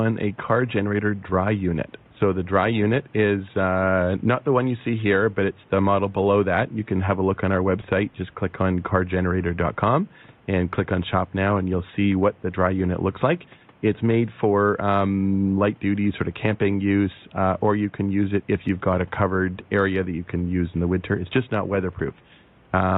won a car generator dry unit. So the dry unit is uh, not the one you see here, but it's the model below that. You can have a look on our website. Just click on cargenerator.com and click on shop now, and you'll see what the dry unit looks like. It's made for um, light duty, sort of camping use, uh, or you can use it if you've got a covered area that you can use in the winter. It's just not weatherproof.